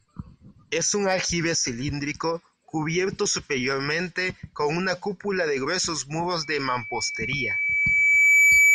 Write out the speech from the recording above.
Es un aljibe cilíndrico, cubierto superiormente con una cúpula de gruesos muros de mampostería.